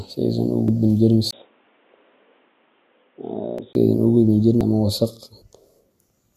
si aysan ugu gudbin jeermis ama wasakh